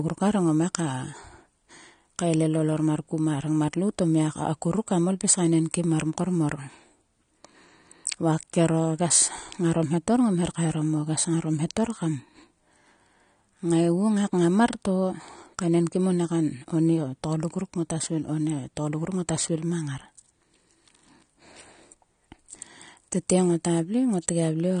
ruk arhe ngome ka kaelel ol ormar ku ma rengmat lout. omia akuruk kam ol pis kaenenkim mar mkor mor. Va kero ges ngaro mhetor ngom her kaeharom o ges ngaro mhetor kam ngaigu. ngai ngamar to. Kainenkim o ni kain. oni tgoluk ruk oni tgo ngota svil mang ngar. tete ngota vle. ngot gia vle